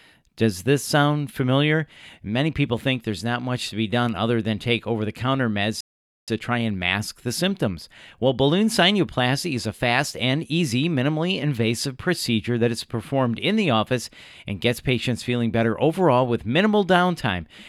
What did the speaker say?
Does this sound familiar? Many people think there's not much to be done other than take over the counter meds to try and mask the symptoms. Well, balloon sinuplasty is a fast and easy, minimally invasive procedure that is performed in the office and gets patients feeling better overall with minimal downtime.